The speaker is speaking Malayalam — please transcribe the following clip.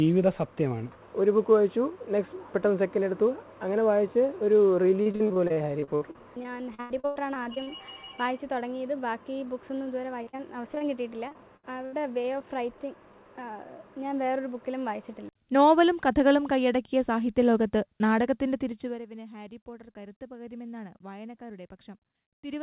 ജീവിത സത്യമാണ് ഒരു ബുക്ക് വായിച്ചു നെക്സ്റ്റ് പെട്ടെന്ന് സെക്കൻഡ് എടുത്തു അങ്ങനെ വായിച്ച് ഒരു റിലീജിയൻ പോലെ ഹാരി പോട്ടർ ഞാൻ ഹാരി പോട്ടറാണ് ആദ്യം വായിച്ചു തുടങ്ങിയത് ബാക്കി ബുക്സ് ഒന്നും ഇതുവരെ വായിക്കാൻ അവസരം കിട്ടിയിട്ടില്ല അവരുടെ വേ ഓഫ് റൈറ്റിംഗ് ഞാൻ വേറൊരു ബുക്കിലും വായിച്ചിട്ടില്ല നോവലും കഥകളും കൈയടക്കിയ ലോകത്ത് നാടകത്തിന്റെ തിരിച്ചുവരവിന് ഹാരി പോട്ടർ കരുത്ത് പകരുമെന്നാണ് വായനക്കാരുടെ പക്ഷം